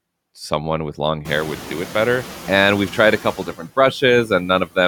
someone with long hair would do it better. And we've tried a couple different brushes, and none of